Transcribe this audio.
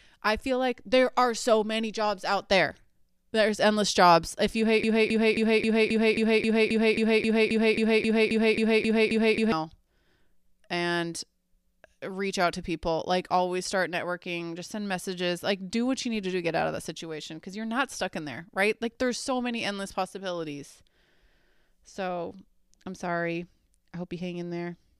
I feel like there are so many jobs out there. There's endless jobs. If you hate know. And reach out to people. Like always start networking, just send messages. Like do what you need to do to get out of that situation cuz you're not stuck in there, right? Like there's so many endless possibilities. So, I'm sorry. I hope you hang in there.